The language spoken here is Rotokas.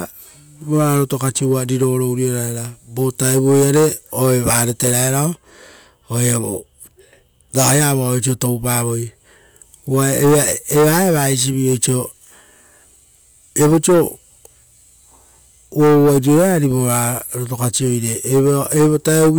evoa rotokasi uva riro oro urio raera, vo vutao iare oaia maret riako ourae rao-oa iava ragai avao oiso toupavoi. Uva eva eisi vi oiso, viapau oiso uvavuavu vai riro raera, ari voraga rotokasi, oire evo vutavia